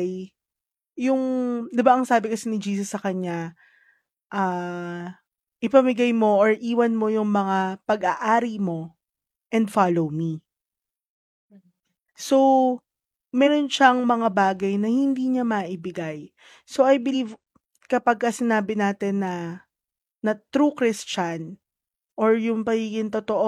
yung 'di ba ang sabi kasi ni Jesus sa kanya, uh, ipamigay mo or iwan mo yung mga pag-aari mo and follow me. So, meron siyang mga bagay na hindi niya maibigay. So, I believe kapag sinabi natin na na true Christian or yung pagiging totoong,